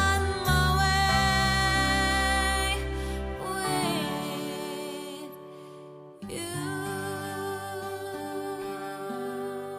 you